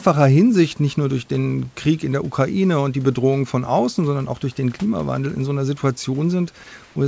mehrfacher Hinsicht nicht nur durch den Krieg in der Ukraine und die Bedrohung von außen, sondern auch durch den Klimawandel in so einer Situation sind, wo wir